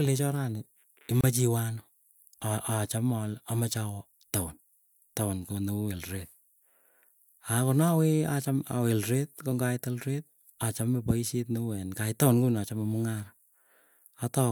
ndakilechoo rani imachiwe anoo achame ale amache awoo town, town ko neu eldoret. Akonawe acham awee eldoret ko ngait eldoret, achame poisyet neu iin ngait town ngunoo achame mung'ara. Atou